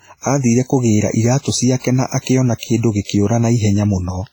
"Aathiire kũgĩĩra iraatũ ciake na akĩona kĩndũ gĩkiura na ivenya mũno".